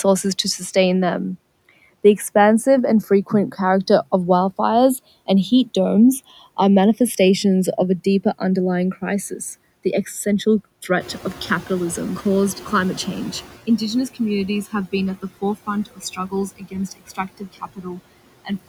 resources to sustain them. The expansive and frequent character of wildfires and heat domes are manifestations of a deeper underlying crisis, the existential threat of capitalism caused climate change. Indigenous communities have been at the forefront of struggles against extractive capital and